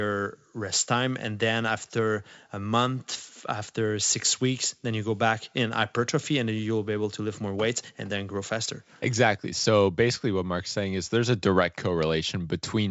longer rest time, and then after a month, after six weeks. Then you go back in hypertrophy and you'll be able to lift more weights and then grow faster. Exactly. So basically, what Mark's saying is there's a direct correlation between